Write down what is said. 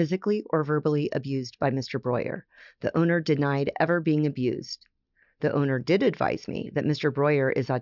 physically or verbally abused by Mr. Breuer. The owner denied ever being abused. The owner did advise me that Mr. Breuer is